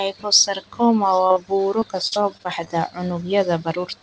Liposarcoma waa buro ka soo baxda unugyada baruurta.